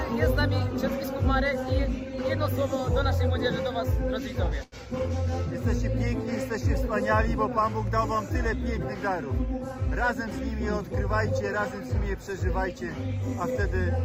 jest z nami ksiądz biskup Marek i jedno słowo do naszej młodzieży, do Was, drodzy widzowie. Jesteście piękni, jesteście wspaniali, bo Pan Bóg dał Wam tyle pięknych darów. Razem z nimi odkrywajcie, razem z nimi je przeżywajcie, a wtedy